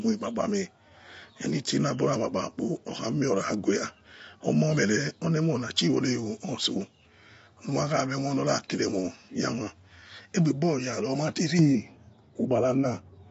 ikpakpa me. Anything lowa kpa kpa kpo ok amie oya gue omomere ole mona chin wore maha rueimo nobremo ghia, egbeya lomo lomati re ugbara na